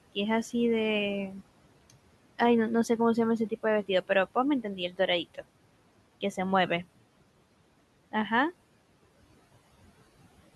que es así de... Ay, no, no sé cómo se llama ese tipo de vestido, pero pues me entendí el doradito, que se mueve. Ajá,